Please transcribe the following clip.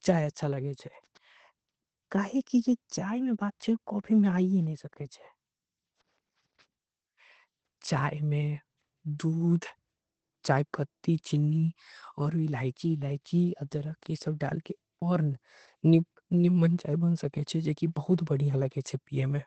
चाय अच्छा लगे छे। काहे की जे बात चाय में आहे ओ काफी में नही सके छे।